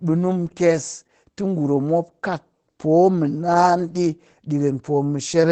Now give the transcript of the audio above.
yi mu kyes tɨ ngurum mop kat poo mu naan ɗi ɗikɨn po mushere